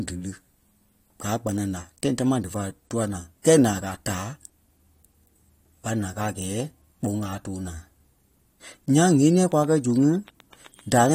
di lí. Gàa kpanaŋ la tãi támaa dífa tua naa kɛɛ naa a kɛ̀ a taa ɓa naa káa a gɛɛ kpɔŋ a tòo naa. Nyaŋ ŋ̀éniɛi kwa kɛ́ zu ŋí daai